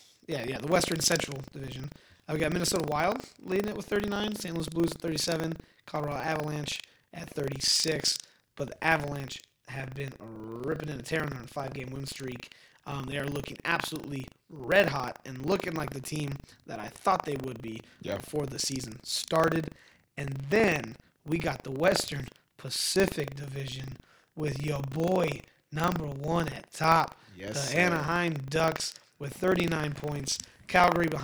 Yeah, yeah, the Western Central Division. I've uh, got Minnesota Wild leading it with 39, St. Louis Blues at 37, Colorado Avalanche at 36 but the Avalanche have been ripping and tearing. They're in a five game win streak. Um, they are looking absolutely red hot and looking like the team that I thought they would be yeah. before the season started. And then we got the Western Pacific Division with your boy number one at top, yes, the sir. Anaheim Ducks with 39 points, Calgary